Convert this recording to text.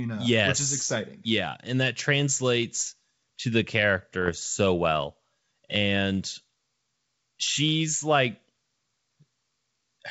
yes, which is exciting. Yeah, and that translates to the character so well, and she's like,